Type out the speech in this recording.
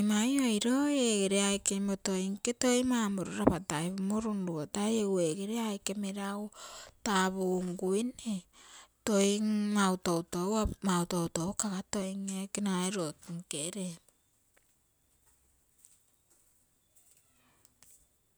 mai oiro eegere aike imotoi nke toi mau moriro rapataipumo runrugotai, egu ege aike melagu taa punguine toi mm mau toutou kagatoim ee aike nagai lotu nke.